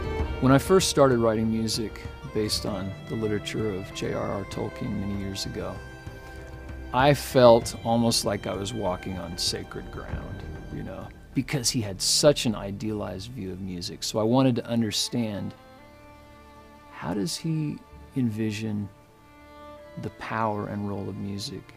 When I first started writing music based on the literature of J.R.R. Tolkien many years ago, I felt almost like I was walking on sacred ground, you know, because he had such an idealized view of music. So I wanted to understand how does he envision the power and role of music